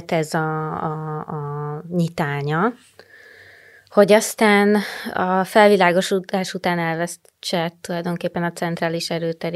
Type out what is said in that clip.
ez a, a, a nyitánya, hogy aztán a felvilágosodás után elvesztett tulajdonképpen a centrális erőterét